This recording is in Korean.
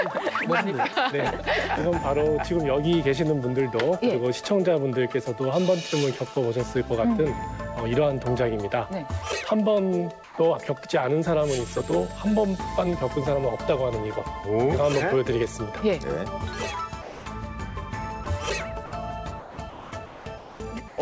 멋있네. 네. 이건 바로 지금 여기 계시는 분들도 예. 그리고 시청자분들께서도 한 번쯤은 겪어보셨을 것 같은 음. 어, 이러한 동작입니다. 네. 한번도 겪지 않은 사람은 있어도 한 번만 겪은 사람은 없다고 하는 이거. 제가 한번 네. 보여드리겠습니다. 예. 네.